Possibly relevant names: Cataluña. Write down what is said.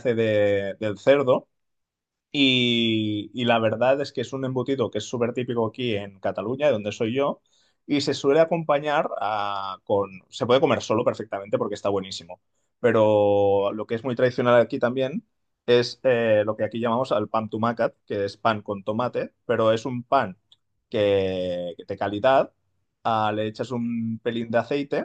hace de, del cerdo y, y la verdad es que es un embutido que es súper típico aquí en Cataluña, de donde soy yo, y se suele acompañar a- con... Se puede comer solo perfectamente porque está buenísimo, pero lo que es muy tradicional aquí también es eh, lo que aquí llamamos al pan tumacat, que es pan con tomate, pero es un pan que, que de calidad, ah, le echas un pelín de aceite